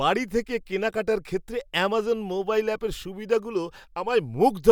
বাড়ি থেকে কেনাকাটার ক্ষেত্রে অ্যামাজন মোবাইল অ্যাপের সুবিধাগুলো আমায় মুগ্ধ